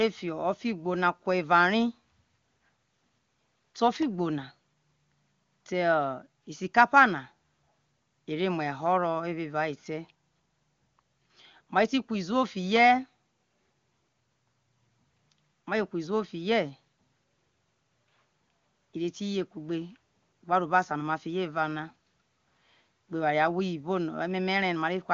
re fio ofigbo na kua fio eva ri to ofigbo na te kapa na ere muo ehoro eva ete ina re ti kuo iziwo fiye ma je kuo iziwo fie ire ti ye ku gbe avo avobasa no ma fi ye eva no na gbe eware uwa iyibo no emie ere